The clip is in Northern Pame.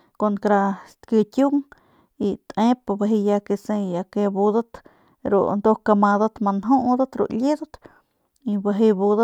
y tep y bijiy que se ya budat ru nduk amadat ama njudat ru liedat y bijiy budat